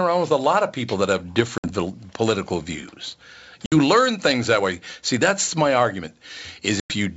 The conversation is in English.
around with a lot of people that have different political views. You learn things that way. See, that's my argument. Is you